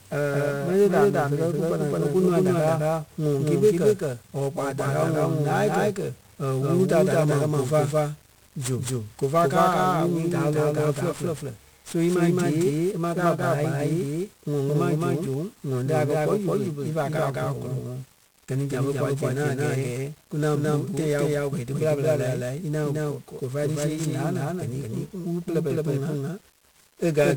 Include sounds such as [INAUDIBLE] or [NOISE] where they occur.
[HESITATION] magi-taai mɛni fé kɛ ni kú pɔ́-naa so kunûa da káa ŋɔŋ kipi kɛ̀ or kpa da da káa ŋɔŋ laa kɛ [HESITATION] wúru ta da kɛ̀ ma gofa zu. Gofa káa a wúru nyii gaa ǹɔɔi gáa fɔlɔŋfɔlɔŋ so í ma dèe e ma kɛ́ a gbala í dee ŋɔŋ í ma zoŋ ŋɔŋ ti a kpɔ́ zu pere ífa kaa gɔ́lɔŋɔɔ. Gɛ ni zɛŋ ɓé kwa ziɣe ŋaŋ a gɛɛ kú ŋaŋ bu tãi ya gôi ti ɓéla-ɓela lai í ŋaŋ kɔ- kɔlɔ-felai ti siɣe ilaa naa gɛ ni ku- kú pɛlɛ-pɛlɛ pú ŋa e